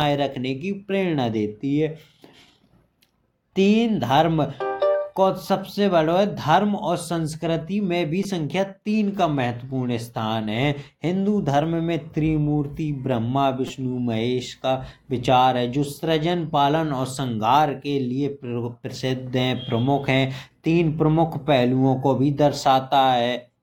बनाए रखने की प्रेरणा देती हैं। तीन धर्म को सबसे बड़ा धर्म है। और संस्कृति में भी संख्या तीन का महत्वपूर्ण स्थान है। हिन्दू धर्म में त्रिमूर्ति ब्रह्मा विष्णु महेश का विचार है जो सृजन। पालन और संहार के लिये प्रसिद्ध है प्रमुख है। यह तीन प्रमुख पहलुओं को भी दर्शाता है।